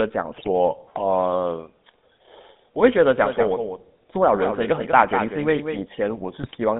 得讲说，呃，我会觉得讲说我做了人生一个很大的决定，是因为以前我是希望